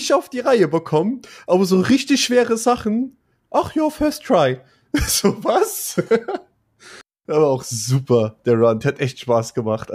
auf die Reihe bekommen, aber so richtig schwere Sachen. Ach ja, first try. So was? Aber auch super, der Run. Der hat echt Spaß gemacht.